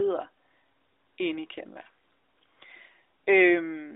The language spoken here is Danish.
billeder inde i Canva. Øhm,